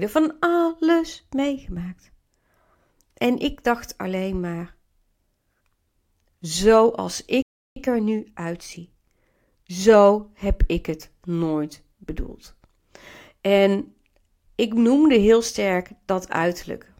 Van alles meegemaakt. En ik dacht alleen maar: zoals ik er nu uitzie. Zo heb ik het nooit bedoeld. En ik noemde heel sterk dat uiterlijk,